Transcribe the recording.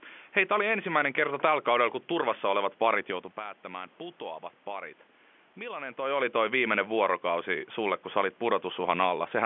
Hei, tämä oli ensimmäinen kerta tällä kaudella, kun turvassa olevat parit joutu päättämään putoavat parit. Millainen toi oli toi viimeinen vuorokausi sulle, kun sä olit pudotusuhan alla? Sehän